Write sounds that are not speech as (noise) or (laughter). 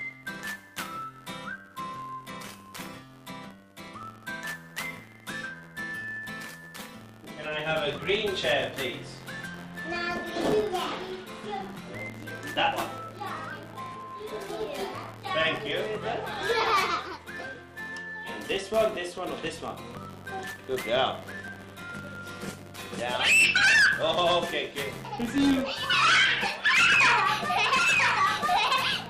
chair, please. that. one. Thank you. And (laughs) this one, this one, or this one. Good girl. Down. Oh, okay, okay. It's you.